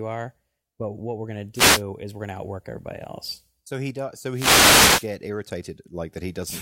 are, but what we're gonna do is we're gonna outwork everybody else. So he does. So he does get irritated, like that. He doesn't.